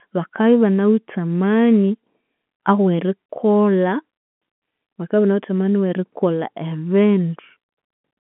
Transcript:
bakabya ibanawithe amani awerikolha, bakabya ibanawithe amani awerikolha ebindu